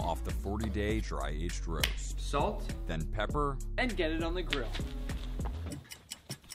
off the 40-day dry-aged roast. Salt. Then pepper. And get it on the grill.